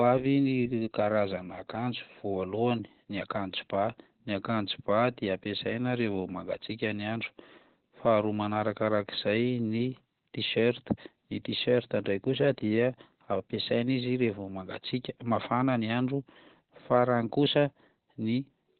avy ny- ireo karazana akanjo: voalohany, ny akanjo ba, ny akanjo ba dia ampiasaina raha vao mangatsiaka ny andro; faharoa manarakarak'izay ny tiserta, ny tiserta indray kosa dia ampiasaina izy raha vao mangatsiaka- mafana ny andro farany kosa ny